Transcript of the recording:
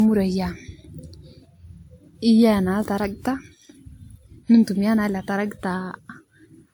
muruai aang' iyaa naa ltaragitaa nintumia naa alee taragitaa